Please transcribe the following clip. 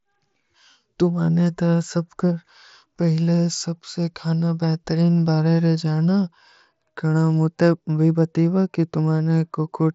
ତୁମ୍ହାନେ ତର ସବକର ପହଲେ ସବସେ ଖାନା ବୈଠରିନ ବାରେ ରଜାନା। କଣା ମୁତେ ଭୀ ବତୀଵା କି ତୁମ୍ହାନେ କୋ